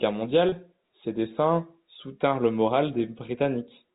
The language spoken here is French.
Guerre mondiale, ses dessins soutinrent le moral des britanniques.